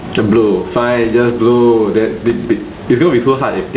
blue fine just blue that bit bit it's gonna be too hard if